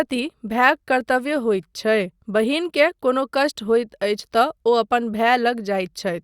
प्रति भायक कर्त्तव्य होइत छै, बहिनकेँ कोनो कष्ट होइत अछि तँ ओ अपन भाय लग जाइत छथि।